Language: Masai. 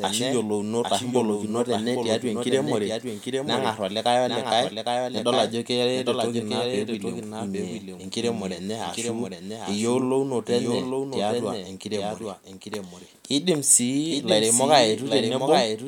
ashu yiolounoto tiatua enkiremore nengar likae olikae neaku idol ajo keretoki ena tiatua enkiremore kidim si lairemok awtu